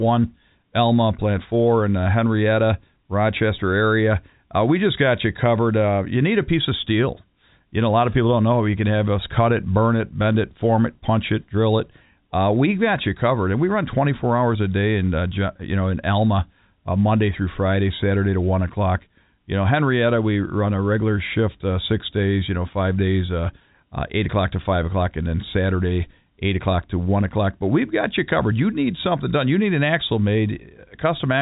1. Elma, Plant 4 in Henrietta, Rochester area. Uh, we just got you covered. Uh, you need a piece of steel. You know, a lot of people don't know you can have us cut it, burn it, bend it, form it, punch it, drill it. Uh, we got you covered, and we run 24 hours a day, and uh, you know, in Elma, uh, Monday through Friday, Saturday to one o'clock. You know, Henrietta, we run a regular shift, uh, six days. You know, five days, eight o'clock to five o'clock, and then Saturday 8 o'clock to 1 o'clock. But we've got you covered. You need something done. You need an axle made, a custom